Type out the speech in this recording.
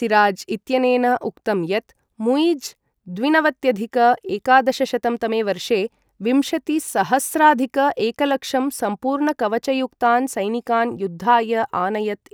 सिराज् इत्यनेन उक्तं यत्, मुइज़् द्विनवत्यधिक एकादशशतं तमे वर्षे विंशतिसहस्राधिक एकलक्षं सम्पूर्णकवचयुक्तान् सैनिकान् युद्धाय आनयत्